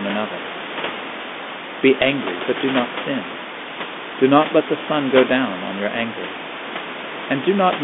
another. Be angry, but do not sin. Do not let the sun go down on your anger, and do not